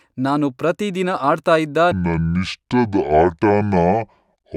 ನಾನು ಪ್ರತೀ ದಿನ ಆಡ್ತಾ ಇದ್ದ ನನ್ನಿಷ್ಟದ್ ಆಟನ